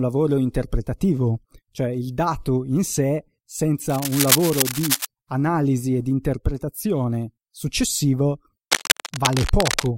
lavoro interpretativo, cioè il dato in sé, senza un lavoro di analisi e di interpretazione successivo, vale poco.